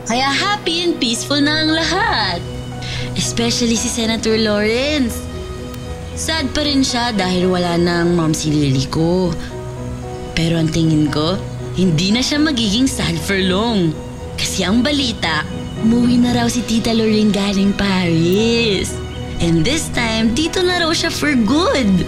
Kaya happy and peaceful na ang lahat. Especially si Senator Lawrence. Sad pa rin siya dahil wala nang mom si Lily ko. Pero ang tingin ko, hindi na siya magiging sad for long. Kasi ang balita, umuwi na raw si Tita Lorraine galing Paris. And this time, dito na raw siya for good.